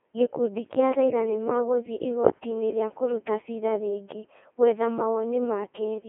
Gĩkundi kĩa Raila nĩ magũthiĩ igoti-inĩ rĩa kũruta ciira rĩngĩ, gwetha mawoni ma keerĩ,